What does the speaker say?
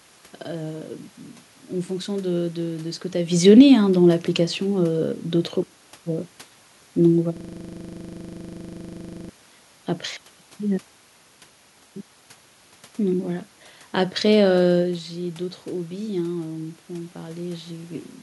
euh, en fonction de, de, de ce que tu as visionné hein, dans l'application euh, d'autres groupes. Donc Après. Donc voilà. Après, euh, j'ai d'autres hobbies, hein, on peut en parler. J'ai,